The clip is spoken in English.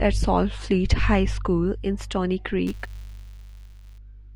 at Saltfleet High School in Stoney Creek.